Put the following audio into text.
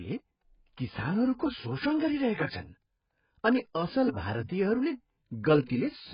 किसानहरूको शोषण गरिरहेका छन् अनि असल भारतीयहरूले गल्तीले